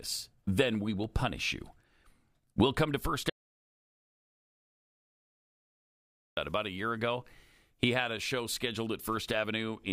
this, then we will punish you. We'll come to First that about a year ago? He had a show scheduled at First Avenue